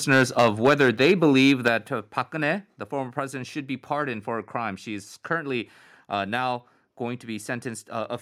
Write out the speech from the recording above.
listeners of whether they believe that uh, Park the former president, should be pardoned for a crime. She is currently uh, now going to be sentenced uh,